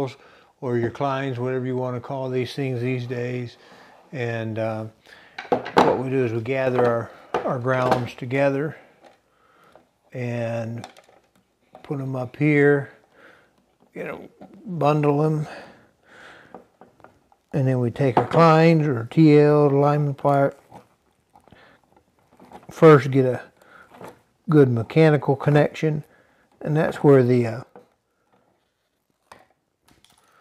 or your Kleins, whatever you want to call these things these days. And uh, what we do is we gather our, our grounds together and put them up here, you know, bundle them. And then we take our Kleins or TL alignment part. First get a good mechanical connection. And that's where the, uh,